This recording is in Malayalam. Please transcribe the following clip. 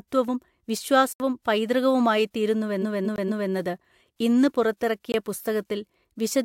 മഹത്വവും വിശ്വാസവും പൈതൃകവുമായി തീരുന്നുവെന്നത് ഇന്ന് പുറത്തിറക്കിയ പുസ്തകത്തിൽ